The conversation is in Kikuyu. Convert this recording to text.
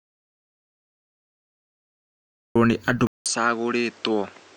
nĩ andũ macagũrĩtwo.